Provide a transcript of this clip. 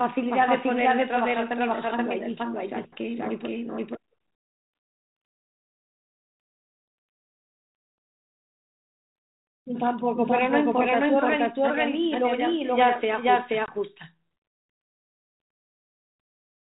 la facilidad de poder trabajar también estando allí. O sea, que no hay problema Yo tampoco, pero no importa. Tú organízame a mí y luego ya, ya se ajusta.